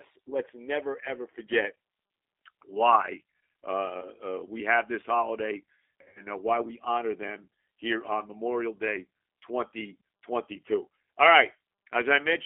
let's never ever forget why uh, uh, we have this holiday and uh, why we honor them here on Memorial Day 2022. All right, as I